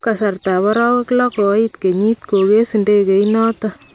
kasarta ab arawek loo koit kenyit kokees ndekeit noton.